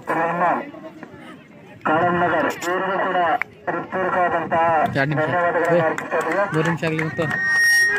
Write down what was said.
ರೆಹಮಾನ್ ಕಾಳಂ ನಗರ ಕೂಡ ಮೂರು ಈ ಒಂದು